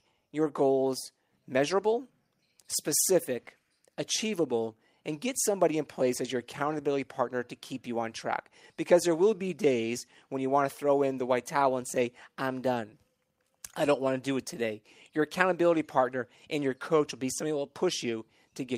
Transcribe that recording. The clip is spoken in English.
your goals measurable, specific, achievable, and get somebody in place as your accountability partner to keep you on track. Because there will be days when you want to throw in the white towel and say, I'm done. I don't want to do it today. Your accountability partner and your coach will be somebody who will push you to get